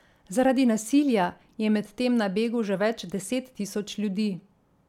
Zaradi nasilja je medtem na begu že več deset tisoč ljudi.